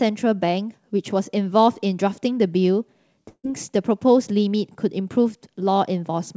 central bank which was involved in drafting the bill thinks the proposed limit could improved law enforcement